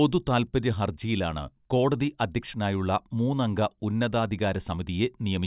പൊതു താൽപര്യ ഹർജിയിലാണു കോടതി അധ്യക്ഷനായുളള മൂന്നംഗ ഉന്നതാധികാര സമിതിയെ നിയമിച്ചത്